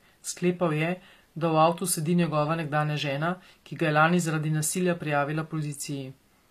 Sklepal je, da v avtu sedi njegova nekdanja žena, ki ga je lani zaradi nasilja prijavila policiji.